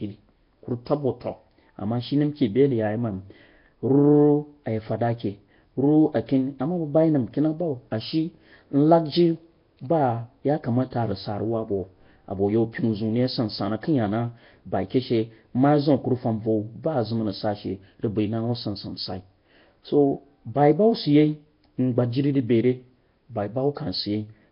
ku rag twas wo twab a mashi nam kebe aros yayei bam vnu a ye fad ra ke ruu a kuni ama bag bai nam kinna ba hub ashi n nag jiriba yakama rag wab wu abo yau pinu zəun ri asansan hah na bui ke she ma zin aku rag nah wu asansa, so baiba hub sid yei mgbaed jiri rag jere bao ba hub kah sod ye